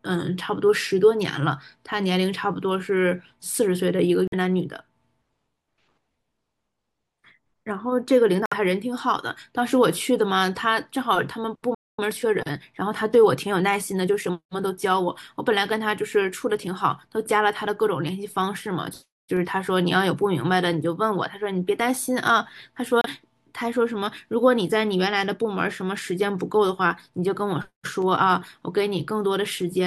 嗯差不多十多年了，她年龄差不多是四十岁的一个越南女的。然后这个领导他人挺好的，当时我去的嘛，他正好他们部门缺人，然后他对我挺有耐心的，就什么都教我。我本来跟他就是处的挺好，都加了他的各种联系方式嘛，就是他说你要有不明白的你就问我，他说你别担心啊，他说他说什么，如果你在你原来的部门什么时间不够的话，你就跟我说啊，我给你更多的时间。